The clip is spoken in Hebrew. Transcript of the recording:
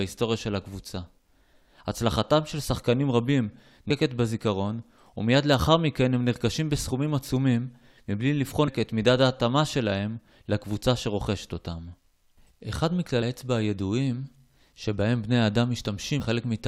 בהיסטוריה של הקבוצה. הצלחתם של שחקנים רבים נחקקת בזיכרון, ומיד לאחר מכן הם נרכשים בסכומים עצומים, מבלי לבחון את מידת ההתאמה שלהם לקבוצה שרוכשת אותם. אחד מכללי האצבע הידועים, שבהם בני האדם משתמשים כחלק